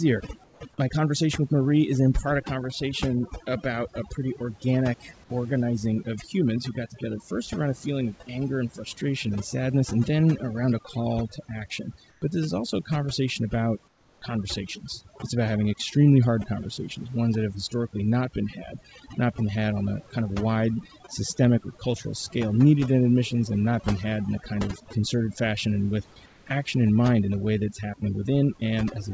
busier my conversation with Marie is in part a conversation about a pretty organic organizing of humans who got together first around a feeling of anger and frustration and sadness, and then around a call to action. But this is also a conversation about conversations. It's about having extremely hard conversations, ones that have historically not been had, not been had on the kind of wide systemic or cultural scale needed in admissions and not been had in the kind of concerted fashion and with action in mind in the way that's happening within and as a